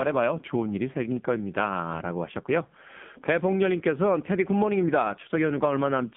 출발해봐요. 좋은 일이 생길 겁니다. 라고 하셨고요. 배봉열님께서는 테디 굿모닝입니다. 추석 연휴가 얼마 남지